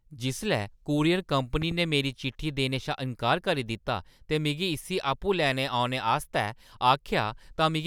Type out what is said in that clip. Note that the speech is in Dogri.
जिसलै कूरियर कंपनी ने मेरी चिट्ठी देने शा इन्कार करी दित्ता ते मिगी इस्सी आपूं लैन औने आस्तै आखेआ तां मिगी